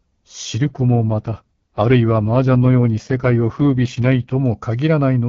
シルコもまた、あるいは麻雀のように世界を風靡しないとも限らないの